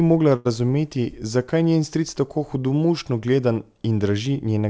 mogla razumeti, zakaj njen stric tako hudomušno gleda in draži njenega